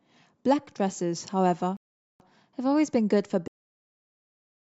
black dresses however have always been good for